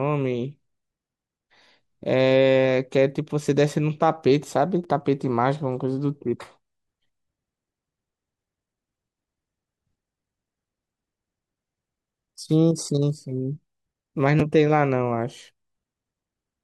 nome? É. Que é tipo você desce num tapete, sabe? Tapete mágico, uma coisa do tipo. Sim, sim, sim. Mas não tem lá não, acho.